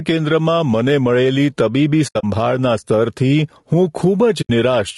કેન્દ્રમાં મને મળેલી તબીબી સંભાળના સ્તરથી હું ખૂબ જ નિરાશ